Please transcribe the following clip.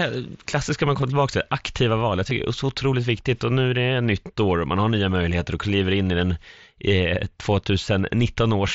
här klassiska man kommer tillbaka till, aktiva val. Jag tycker det är så otroligt viktigt och nu är det nytt år och man har nya möjligheter och kliver in i den eh, 2019 års